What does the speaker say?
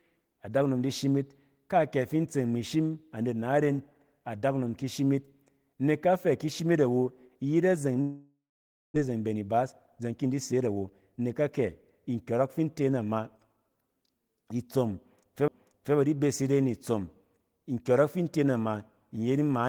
adakunom ki shim, kankyi fi i tseng imi shim anet na a ren adakunom ki shim yit afɛ ki shim yit awo iyit azeng aze ni baas da ki in di se yit awo, neki akya, nkyɔrɔk fin te nama itsom fɛ in tes nama in yet nmane,